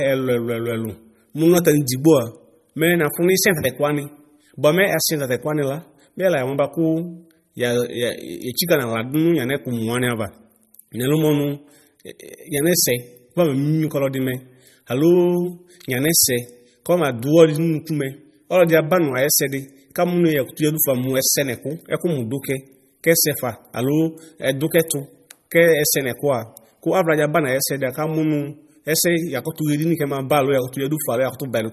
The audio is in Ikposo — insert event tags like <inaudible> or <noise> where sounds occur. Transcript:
ɛlʋ ɛlʋ ɛlʋ mʋ nɔta anidigboa mɛ nafʋnisɛ nʋ natɛ kʋwani bʋamɛ asɛ nʋ tatɛkʋwani la mɛyɛ layamʋ alɛ bʋakʋ <hesitation> yetsika naɣla dʋnʋ yanɛ kʋmʋ waniava nɛlʋ mɔ nʋ yanɛsɛ kɔfama mimi kɔlɔdi mɛ alʋ yanɛsɛ kɔfamadʋ ɔlɔdi nʋ ʋnʋkʋ mɛ ɔlɔdi aba nʋ ayɛsɛdi kamʋ nʋ yakʋtʋ yadʋfa mʋɛsɛ nɛkʋ ɛkʋmʋ dʋkɛ kɛsɛfa alo ɛdʋ kɛtʋ kɛsɛ nɛkʋa kʋ avladi abanʋ ayɛsɛdia kamʋ nʋ ɛsɛ yakʋtʋ xɛdini kɛmaba alo yakʋtʋ yadʋfa alo yakʋtʋ blayi dʋ